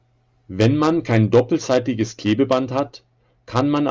Wenn man kein doppelseitiges Klebeband hat, kann man auch